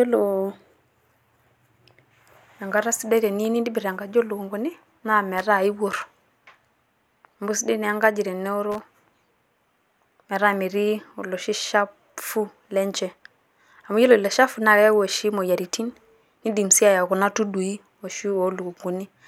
Yiolo enkata sidai teniyieu nintobirr enkaji oo lukunguni naa metaa ikurr. Amu eisidai naa enkaji teneoro metaa metii oloshi shafu lenye. Amu yiolo ilo shafu naa keyau oshi moyiaritin, nidim sii ayau kuna tudui oshi oo lukunguni.